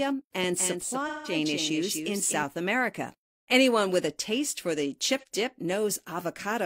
and supply chain issues in South America. Anyone with a taste for the chip dip knows avocados